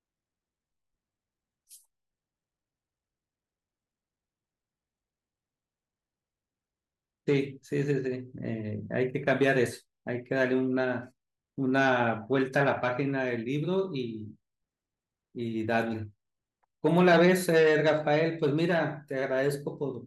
Sí, sí, sí, sí. Eh, hay que cambiar eso. Hay que darle una, una vuelta a la página del libro y, y darle. ¿Cómo la ves, eh, Rafael? Pues mira, te agradezco por,